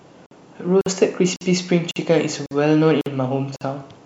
Roasted Crispy SPRING Chicken IS Well known in My Hometown